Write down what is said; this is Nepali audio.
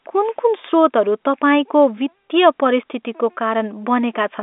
कुन कुन स्रोतहरू तपाईँको वित्तीय परिस्थितिको कारण बनेका